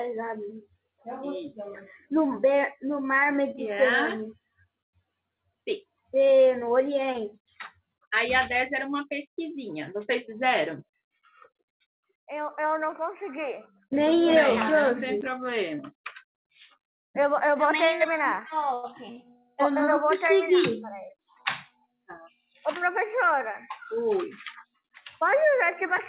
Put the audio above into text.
E... No, no mar Mediterrâneo. Sim. C, no Oriente. Aí a 10 era uma pesquisinha. Vocês fizeram? Eu, eu não consegui. Nem eu. Não, não tem problema. Eu, eu vou Também terminar. Não, okay. eu, eu, não vou consegui. terminar. Tá. Ô, professora. Oi. Pode usar tipo